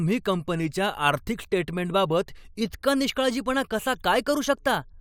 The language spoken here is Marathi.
तुम्ही कंपनीच्या आर्थिक स्टेटमेंटबाबत इतका निष्काळजीपणा कसा काय करू शकता.